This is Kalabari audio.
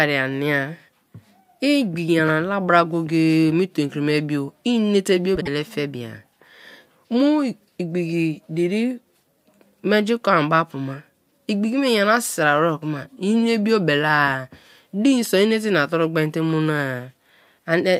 ye ania. I igbiki nyana la bra go go e me tom kri be bio i inete biobele fe bia mu igbiki diri mengi kon be apuba, igbiki me i nyana sra w'ra kuma ine biobeleai nii so ine ina toru gbainte mono-a ani